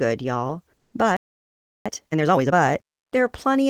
good, y'all. But, and there's always a but, there are plenty